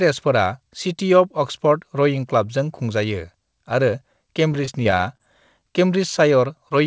रेसफोरा city of Oxford रयिं क्लाबजों खुंजायो आरो केम्ब्रिजनिया केम्ब्रिजशायर